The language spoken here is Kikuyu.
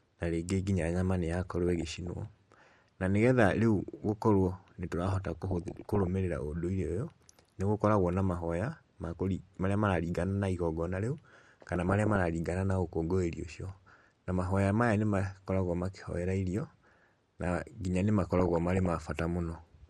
na rĩngĩ nginya nyama nĩyakorwo ĩgĩcinwo. Na nĩ getha rĩu gũkorwo ndũrahota kũrũmĩrĩra ũndũire ũyũ, nĩgũkoragwo na mahoya marĩa mararingana na igongona rĩu kana marĩa mararingana na ũkũngũĩri ũcio. Na mahoya maya nĩmakoragwo makĩhoera irio na nginya nĩmakoragwo marĩ ma bata mũno.